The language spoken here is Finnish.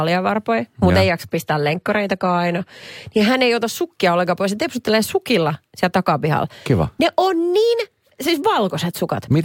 paljon varpoja, mutta ei jaksa pistää lenkkareitakaan aina. Niin hän ei ota sukkia ollenkaan pois. Se tepsuttelee sukilla siellä takapihalla. Kiva. Ne on niin, siis valkoiset sukat. Miten